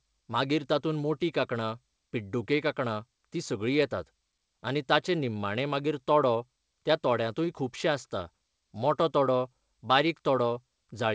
मागीर तातूंत मोटीं कांकणां पिड्डुके कांकणां तीं सगळीं येतात आनी ताचे निम्माणें मागीर तोडो त्या तोड्यांतूय खुबशें आसता मोटो तोडो बारीक तोडो